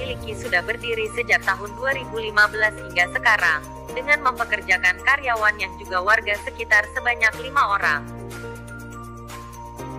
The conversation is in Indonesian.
miliki sudah berdiri sejak tahun 2015 hingga sekarang, dengan mempekerjakan karyawan yang juga warga sekitar sebanyak lima orang.